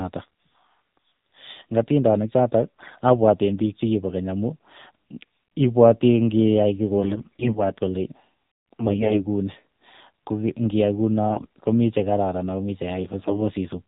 yotok, ng'atindonik chotok apwaten piik chekipo keny amu ipwati ng'iyai kiy kole. ipwat kole mayai kuni, ko ng'iyai kuno komii chekararan ako mii cheyaach ko sapos isuup